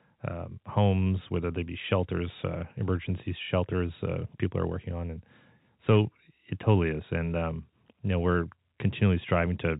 um, homes, whether they be shelters, uh, emergency shelters uh, people are working on. And so it totally is. And, um, you know, we're continually striving to